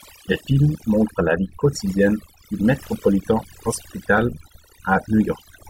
Le film montre la vie quotidienne du Metropolitan Hospital à New York.